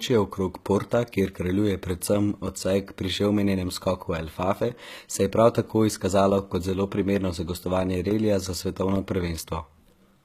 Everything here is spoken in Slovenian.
okrog Porta, kjer kraljuje predvsem odsek pri že omenjenem skoku El Fafe, se je prav tako izkazalo kot zelo primerno za gostovanje relija za svetovno prvenstvo.